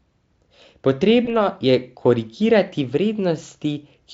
Potrebno je korigirati vrednosti,